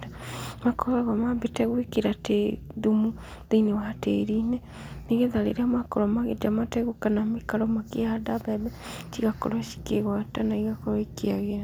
nĩ makoragwo mambĩte gwĩkĩra thumu thĩiniĩ wa tĩri-inĩ, nĩgetha rĩrĩa makorwo magĩtema mategũ kana mĩtaro makĩhanda mbembe, cigakorwo cikĩgwata na igakorwo ikĩagĩra.